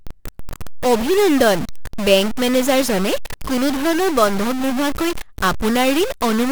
অভিনন্দন! বেংক মেনেজাৰজনে কোনোধৰণৰ বন্ধক নোহোৱাকৈ আপোনাৰ ঋণ